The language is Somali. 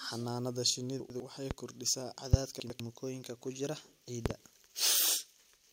Xannaanada shinnidu waxay kordhisaa cadadka kiimikooyinka ku jira ciidda.